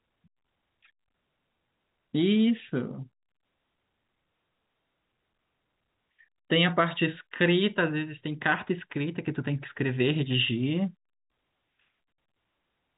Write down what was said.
Isso. Tem a parte escrita, às vezes tem carta escrita que tu tem que escrever, redigir.